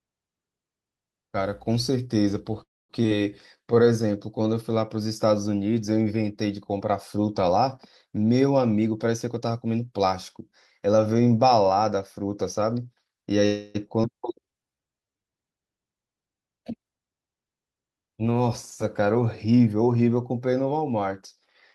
Cara, com certeza, porque, por exemplo, quando eu fui lá para os Estados Unidos, eu inventei de comprar fruta lá, meu amigo, parecia que eu tava comendo plástico. Ela veio embalada a fruta, sabe? E aí, quando Nossa, cara, horrível, horrível. Eu comprei no Walmart.